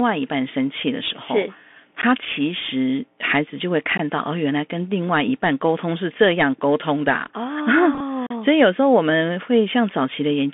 外一半生气的时候，他其实孩子就会看到，哦，原来跟另外一半沟通是这样沟通的啊。所以有时候我们会像早期的研